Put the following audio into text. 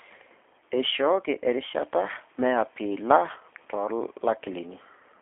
eishooki erishata meapiila toolakilini.